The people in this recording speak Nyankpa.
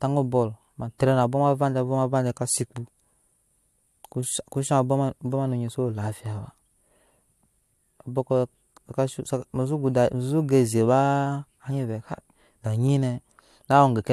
taŋ oball ma tere na abɔk ma ava eje abɔk ma vaa eje ka sikpu lushan kushan obɔk ma nonyi zowe lafiya ba obɔkɔ musi go dadi ba muthosi go ezeba anyi vɛe daa nyinɛ na we geke